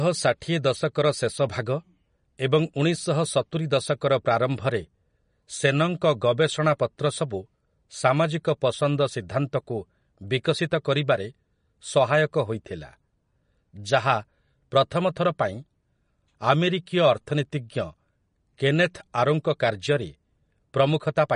ଷାଠିଏ ଦଶକର ଶେଷଭାଗ ଏବଂ ଉଣେଇଶ ଶହ ସତୁରି ଦଶକର ପ୍ରାରମ୍ଭରେ ସେନଙ୍କ ଗବେଷଣାପତ୍ର ସବୁ ସାମାଜିକ ପସନ୍ଦ ସିଦ୍ଧାନ୍ତକୁ ବିକଶିତ କରିବାରେ ସହାୟକ ହୋଇଥିଲା, ଯାହା ପ୍ରଥମ ଥର ପାଇଁ ଆମେରିକୀୟ ଅର୍ଥନୀତିଜ୍ଞ କେନେଥ୍ ଆରୋଙ୍କ କାର୍ଯ୍ୟରେ ପ୍ରମୁଖତା